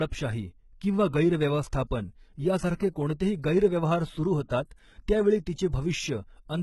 दडपशाही किंवा गैरव्यवस्थापन यासारखे कोणतेही गैरव्यवहार सुरु होतात त्यावेळी तिचे भविष्य